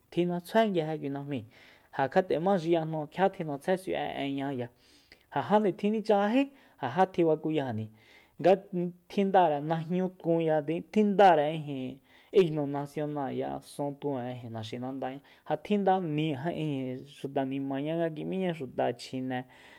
tji'natsjé nguije kui najmíi ja kjat'ema xiyajñu kjia tjin'atsje s'ui'e enña ya ja ja tjinichajají ja ja tjibakuyajni nga tjindare najñu tkunya tjindare imnonasionalya son tkun'e naxinandaña ja tjindajnijin ijin xuta nimaña nga ki'míña nga xuta chjine